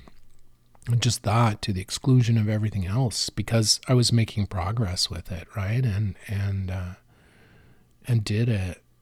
Just that to the exclusion of everything else because I was making progress with it, right? And and uh, and did it.